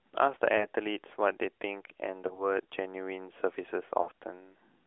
ask the athletes what they think and the word genuine surfaces often